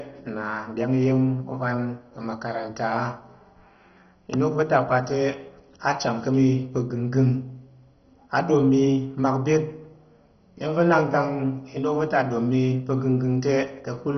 nna nɗyang iya̱n ovan ka̱ makarantaa̱’. Inok va̱ ta pa̱ te a’ chang ka̱ mipa̱ ganggang. A ɗom mi mak byet. Iya̱n va̱ nang kang mok va̱ ta ɗom mi pa ganggang ve ka̱kal